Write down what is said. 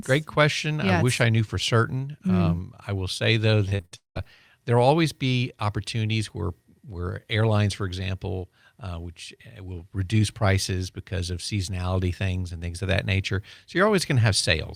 a great question. Yeah, I wish I knew for certain. Mm-hmm. Um, I will say, though, that uh, there will always be opportunities where, where airlines, for example, uh, which uh, will reduce prices because of seasonality things and things of that nature. So you're always going to have sales.